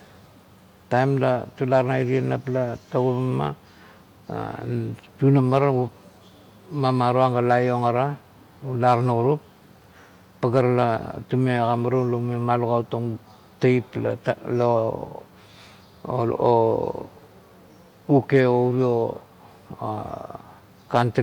taim la tula na irie nap la togigameng, tunama ra, mama tuang la taiong ara, ular naurup malukaut ong taip uki o uro kantri